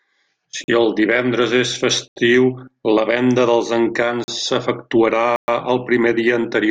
Si el divendres és festiu, la venda dels Encants s'efectuarà el primer dia